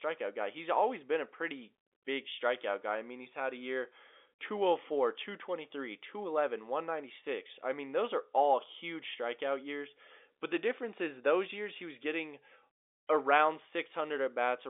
strikeout guy. He's always been a pretty big strikeout guy. I mean, he's had a year 204, 223, 211, 196. I mean, those are all huge strikeout years. But the difference is those years he was getting around 600 at bats,